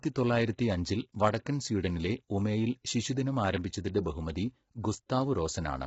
തൊള്ളായിരത്തിയഞ്ചില് വടക്കൻ സ്വീഡനിലെ ഉമേയിൽ ശിശുദിനം ആരംഭിച്ചതിന്റെ ബഹുമതി ഗുസ്താവ് റോസനാണ്.